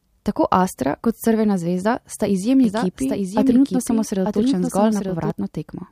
Tako Astra kot Crvena zvezda sta izjemni ekipi, a trenutno sem osredotočen zgolj na povratno tekmo.